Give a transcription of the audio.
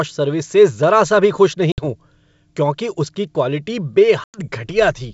Service से ज़रा सा भी खुश नहीं हूँ, क्योंकि उसकी क्वालिटी बेहद घटिया थी।